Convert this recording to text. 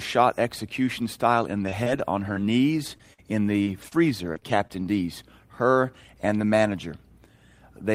shot execution style in the head on her knees in the freezer at Captain D's, her and the manager. They